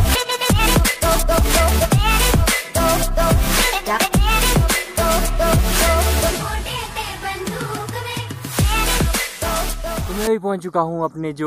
Yeah. मैं भी पहुंच चुका हूं अपने जो